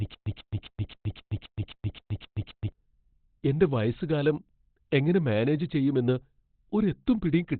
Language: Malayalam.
എന്റെ വയസ്സുകാലം എങ്ങനെ മാനേജ് ചെയ്യുമെന്ന് ഒരു എത്തും പിടീം